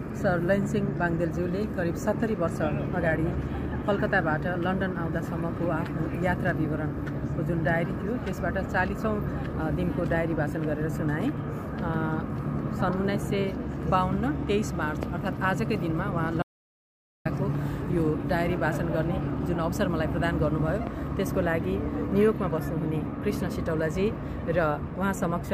sir Lainsingh बाङ्देलज्यूले करिब सत्तरी वर्ष अगाडि कलकत्ताबाट लन्डन आउँदासम्मको आफ्नो यात्रा विवरणको जुन डायरी थियो त्यसबाट चालिसौँ दिनको डायरी भाषण गरेर सुनाएँ सन् उन्नाइस सय बाहन्न तेइस मार्च अर्थात् आजकै दिनमा उहाँ आइपुग्दाको यो डायरी भाषण गर्ने जुन अवसर मलाई प्रदान गर्नुभयो त्यसको लागि न्युयोर्कमा बस्नुहुने कृष्ण सिटौलाजी र उहाँ समक्ष